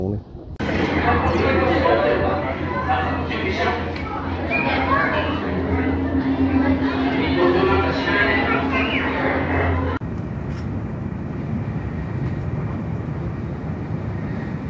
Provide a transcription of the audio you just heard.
morning.